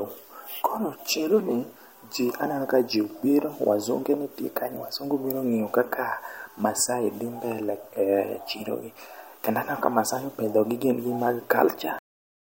Koro chiro ni, jii aneno ka ji obiro, wazunge nitie kanyo. Wazunge obiro ng'io kaka masai dhi mbele e chiro ni. Kendo aneno ka masai opedho gigegi mag culture,